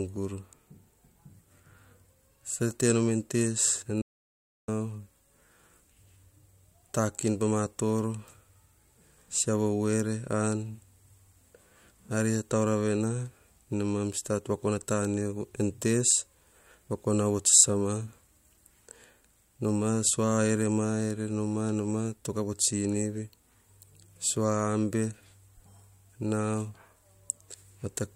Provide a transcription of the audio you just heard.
tetenom en tes. Takin en toro siava o voere ari tataoravena kemam stat vakoana tanema en tes vakoana yuts sasama. Sua erema ere numa noma toka tsinini. Sua age nao vatakin